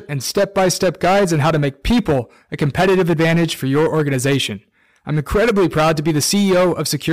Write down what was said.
and step by step guides on how to make people a competitive advantage for your organization. I'm incredibly proud to be the CEO of